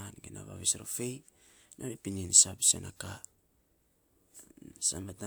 ge naa vavis rou fei, nyo pinin sab se na ka sampla